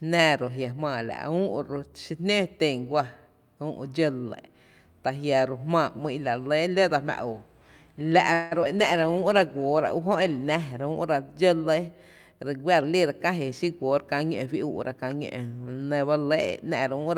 jö ry ‘laa’ra jý jui úu’ra ka ñǿ’ juú úu’ra kö eku uɇɇ jy ‘laa e pi lǿǿ’ tⱥⱥ’ ela nún eri jíreúu’ra dxǿ guoora, la’ re lɇ e ‘nⱥ’ li üü’ guoora xiru e ‘naana ere úu’ra e dxǿ la’, la nɇ bá re lɇ e re úú’